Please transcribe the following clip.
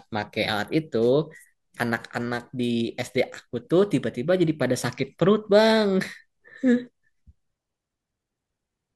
make alat itu, anak-anak di SD aku tuh tiba-tiba jadi pada sakit perut, Bang.